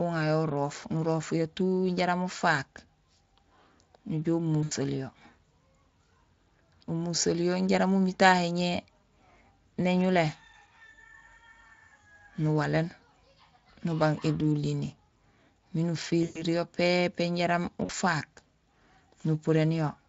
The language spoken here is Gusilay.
uŋayo uroof, nurofyo tout jaraam ufaak, nujoow umuseel yo. Numuseel jaraam umiir tahé ñé néñumé, nuwaléén nubang édulini miin ufiriir yo pépé jaraam ufaak nupuréén yo,